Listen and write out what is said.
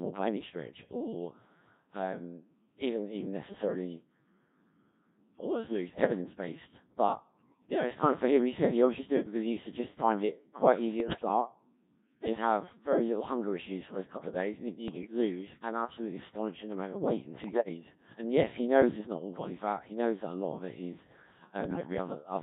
by any stretch or um, isn't even necessarily all that's loose, evidence based. But you know, it's kind of for him. He said he always used to do it because he used to just find it quite easy at the start. He'd have very little hunger issues for those couple of days, and he'd lose an absolutely astonishing amount of weight in two days. And yes, he knows it's not all body fat. He knows that a lot of it is um, going to be other